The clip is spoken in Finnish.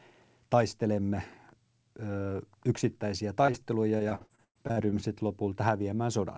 taistelemme yksittäisiä taisteluja ja päädymme sitten lopulta häviämään sodan.